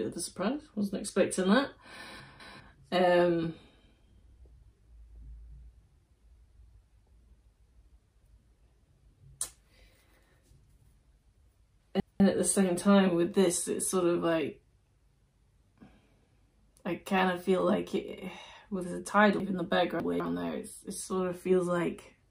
bit of a surprise. Wasn't expecting that. Um, and at the same time with this, it's sort of like, I kind of feel like it with a tidal wave in the background there, it's, it sort of feels like,